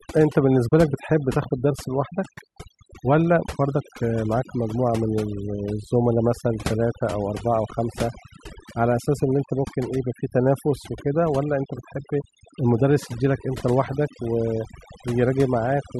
أنت بالنسبة لك بتحب تاخد درس لوحدك ولا برضك آه، معاك مجموعة من ال- الزملاء مثلا ثلاثة أو أربعة أو خمسة على اساس ان انت ممكن ايه يبقى في تنافس وكده ولا انت بتحب المدرس يديلك انت لوحدك و... ويراجع معاك